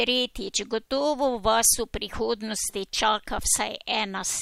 Tretjič, gotovo vas v prihodnosti čaka vsaj ena